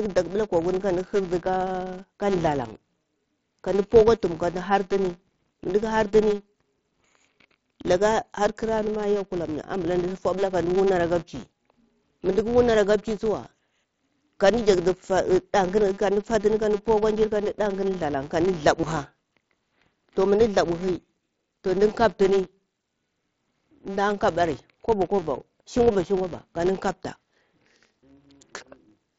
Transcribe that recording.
dakɓula koguni tun mda hertini ka tsalang ka mda pu tuwyum ka mda hartini mu mda ƙa hartuni har ƙarani a ya kulamya ka mda wunari aka mchi mu mda wunari aka mchi tsuwa ka mda fatuni ka mda pu akwa jir kamdu dan ƙara thalang mu mda thabheni tunda keptini mda ƙaɓari, kobo kobo shin kobo ka mda kamta ka